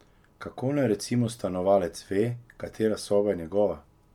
Kako naj recimo stanovalec ve, katera soba je njegova?